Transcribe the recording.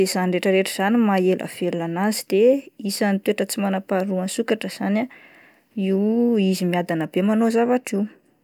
izany rehetra rehetra izany no maha ela velona an'azy de isan'ny toetra tsy manam-paharoa ananan'ny sokatra zany ah izy miadana be manao zavatra io.